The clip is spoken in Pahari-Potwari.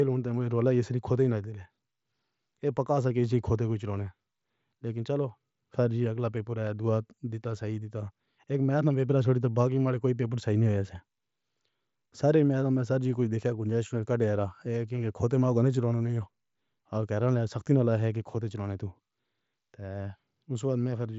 ہونے پر مجھے لگا ہی نہیں کھوتے نہیں رہے۔ یہ پکّا سا کسی کھوتے کو چلانے لیکن چلو۔ پھر بھی اگلا پیپر ہے دُعا دیتا صحیح دیتا۔ ایک میں پیپر چھوڑ تو باقی مالے کوئی پیپر صحیح نہیں ہے اِسے سارے میں تو میں سر جی کچھ دیکھے کُنجی ہے۔ کھڑے رہے کیونکہ کھوتے مانگنے چلانا نہیں ہے اور کہہ رہے ہیں سختی والا ہے کہ کھوتے چلانے تو مسکرا دے میرے فَرزی